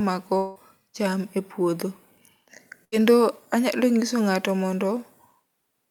mamako cham e puodho. Kendo anyalo nyiso ngáto mondo